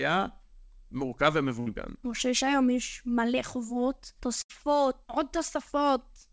היה מורכב ומבולגן. כמו שיש היום, יש מלא חוברות, תוספות, עוד תוספות.